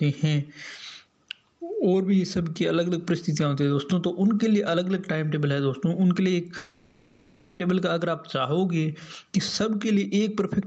हैं और भी सब की अलग अलग परिस्थितियाँ होती है दोस्तों तो उनके लिए अलग अलग टाइम टेबल है दोस्तों उनके लिए एक टेबल का अगर आप चाहोगे कि सबके लिए एक परफेक्ट